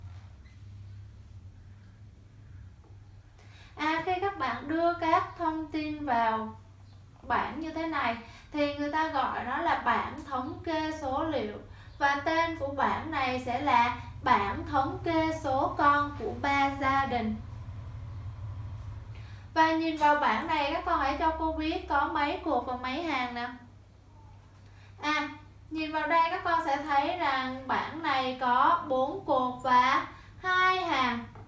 à, khi các bạn đưa các thông tin vào bảng như thế này thì người ta gọi nó là bảng thống kê số liệu và tên của bảng này sẽ là bảng thống kê số con của ba gia đình và nhìn vào bảng này các con hãy cho cô biết có mấy cuộc và mấy hàng nè à nhìn vào đây các con sẽ thấy rằng bảng này có bốn cột và hai hàng